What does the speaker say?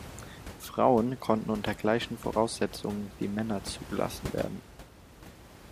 Frauen konnten unter gleichen Voraussetzungen wie Männer zugelassen werden.